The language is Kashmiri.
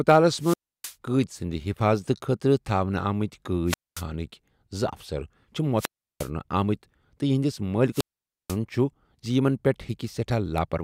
ہسپَتالس قٲدۍ سٕنٛدِ حِفاضتہٕ خٲطرٕ تھاونہٕ آمٕتۍ قٲدۍ خانٕکۍ زٕ افسر چھِ کرنہٕ آمٕتۍ تہٕ یِہنٛدِس مٲلِکہٕ چُھ زِ یِمن پیٹھ ' ہیٚکہِ سٮ۪ٹھا لاپروٲیی